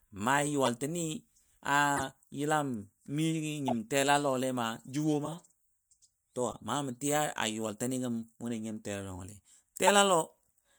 amma yʊwaL tənnɨ a YəLam mɨ jə nyɨm tɛLa LoLɛ ma jə wɔ to. amma mə tɨya yʊwaL tɨnnɨ gəm wʊnɨ nyəm tɛlalɔi lɛI tɛLalo,